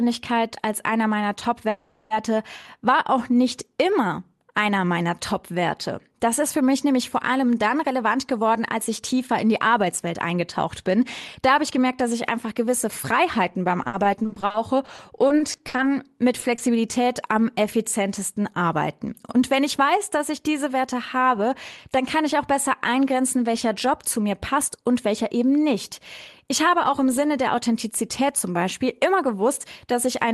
Selbstständigkeit als einer meiner Top-Werte war auch nicht immer einer meiner Top-Werte. Das ist für mich nämlich vor allem dann relevant geworden, als ich tiefer in die Arbeitswelt eingetaucht bin. Da habe ich gemerkt, dass ich einfach gewisse Freiheiten beim Arbeiten brauche und kann mit Flexibilität am effizientesten arbeiten. Und wenn ich weiß, dass ich diese Werte habe, dann kann ich auch besser eingrenzen, welcher Job zu mir passt und welcher eben nicht. Ich habe auch im Sinne der Authentizität zum Beispiel immer gewusst, dass ich einen